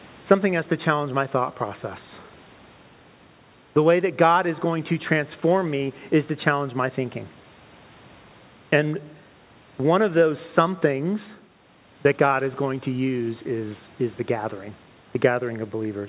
something has to challenge my thought process. The way that God is going to transform me is to challenge my thinking. And one of those somethings that God is going to use is, is the gathering, the gathering of believers.